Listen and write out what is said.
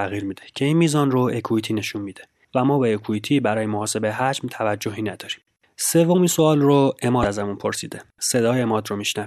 تغییر میده که این میزان رو اکویتی نشون میده و ما به اکویتی برای محاسبه حجم توجهی نداریم سومین سوال رو اماد ازمون پرسیده صدای اماد رو میشنویم